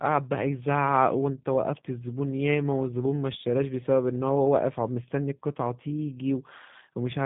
قعد بقى يزعق وانت وقفت الزبون ياما والزبون ما اشتراش بسبب ان هو واقف عم- مستني القطعة تيجي و- ومش